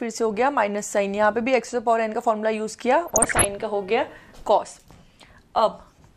फिर से हो गया माइनस साइन यहाँ पे भी एक्स टू पावर एन का फॉर्मूला यूज़ किया और साइन का हो गया कॉस अब